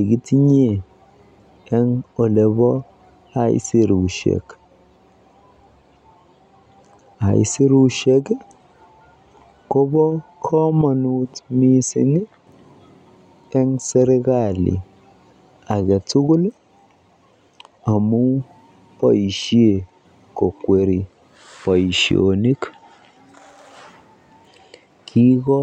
chekitinyen en olebo aisurushek, aisirushek kobo komonut mising en serikali aketukul amun boishen kokweri boishonik, kikonam